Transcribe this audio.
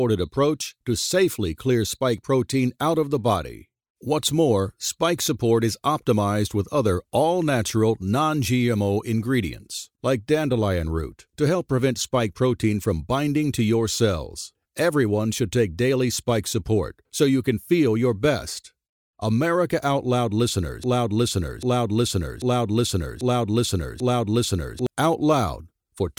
approach to safely clear spike protein out of the body. What's more, spike support is optimized with other all natural, non GMO ingredients, like dandelion root, to help prevent spike protein from binding to your cells. Everyone should take daily spike support so you can feel your best. America Out Loud listeners OUTLOUD for